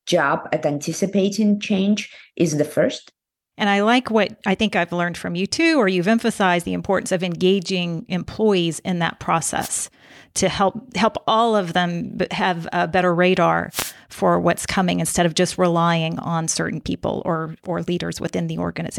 job at anticipating change is the first and I like what I think I've learned from you too, or you've emphasized the importance of engaging employees in that process to help help all of them have a better radar for what's coming instead of just relying on certain people or or leaders within the